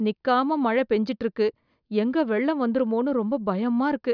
நிக்காம மழை பெய்திட்டு இருக்கு எங்க வெள்ளம் வந்துருமோன்னு ரொம்ப பயமா இருக்கு